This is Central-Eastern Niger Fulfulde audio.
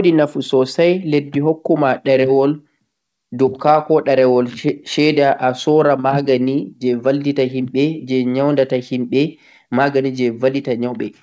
nafu sosai leddi hukkuma ɗarewol sheda a soora magani je vallitita himɓe be je nyauɗata himɓe.